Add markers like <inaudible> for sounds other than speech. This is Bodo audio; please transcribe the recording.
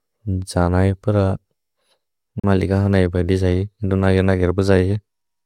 <hesitation> जन ए, पर मलिक हन ए पए देख ए। इन्दो नग नग र प ज ए ए।